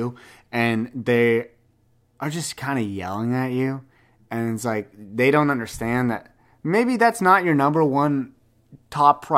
and they are just kind of yelling at you. And it's like they don't understand that maybe that's not your number one top